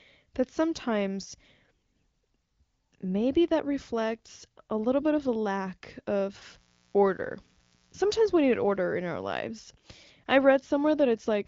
that sometimes maybe that reflects a little bit of a lack of order. Sometimes we need order in our lives. I read somewhere that it's like